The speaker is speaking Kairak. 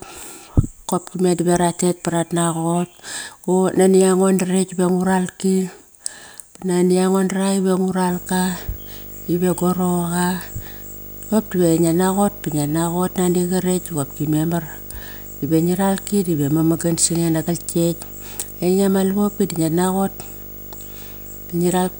kopki me dive ratet ba rat naqot. O nani ango na rekt iva ngu ralk, nani ango narak iva ngu ralka ive go roqa. Qop diva ngian naqot ba ngia naqot nani qarekt iqopki memar. Ive ngi ralki dive mamagan sa nge nagal klekt. Ainge ma lavopki di ngiat naqot, ngiral